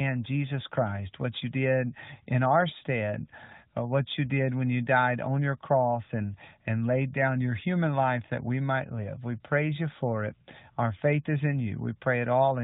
man Jesus Christ, what you did in our stead. Uh, what you did when you died on your cross and, and laid down your human life that we might live. We praise you for it. Our faith is in you. We pray it all